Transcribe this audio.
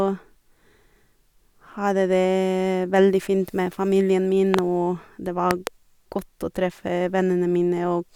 hadde det veldig fint med familien min, og det var godt å treffe vennene mine òg.